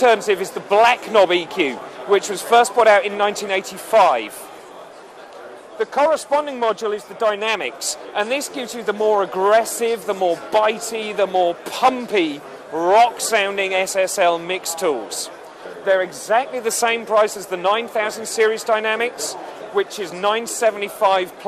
alternative is the black knob EQ, which was first brought out in 1985. The corresponding module is the dynamics, and this gives you the more aggressive, the more bitey, the more pumpy, rock sounding SSL mix tools. They're exactly the same price as the 9000 series Dynamics, which is 975